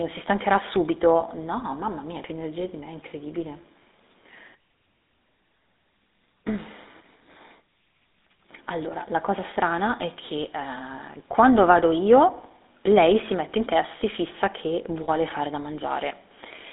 si stancherà subito. No, mamma mia, più energia di me, è incredibile. Allora, la cosa strana è che eh, quando vado io, lei si mette in testa, si fissa che vuole fare da mangiare.